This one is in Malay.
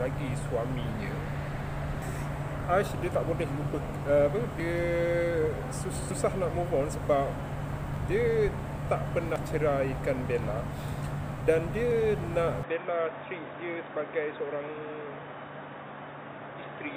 lagi suaminya Aish dia tak boleh lupa eh, apa dia susah nak move on sebab dia tak pernah ceraikan Bella dan dia nak Bella treat dia sebagai seorang isteri